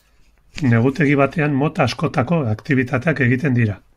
Negutegi batean mota askotako aktibitateak egiten dira: